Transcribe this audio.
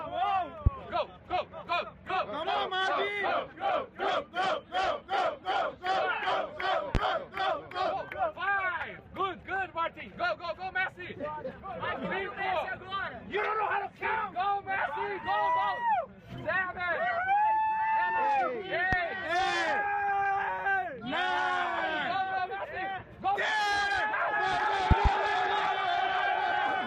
go, go, go! Come on, Marty! Go, go, go, go, go, go, go, go, go, go, go, go, go! Five! Good, good, Marty! Go, go, go, Messi! Cinco! You don't know how to count! Go, Messi! Go, go!